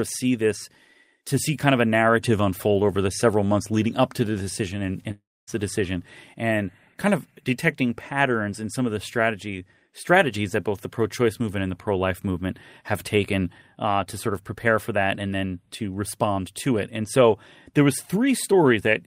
of see this. To see kind of a narrative unfold over the several months leading up to the decision and, and the decision, and kind of detecting patterns in some of the strategy strategies that both the pro choice movement and the pro life movement have taken uh, to sort of prepare for that and then to respond to it. And so there was three stories that